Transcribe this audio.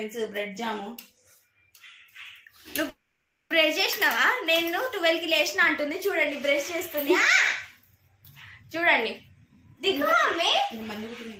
friends bread జాము నువ్వు brush చేసినావా నేను కి లేచినా అంటుంది చూడండి బ్రష్ చేస్తుంది చూడండి దిగు